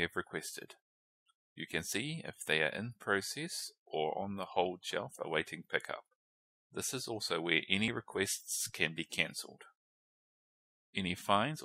have requested. You can see if they are in process or on the hold shelf awaiting pickup. This is also where any requests can be cancelled. Any fines